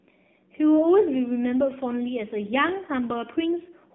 he will always be remembered fondly as a young humble prince who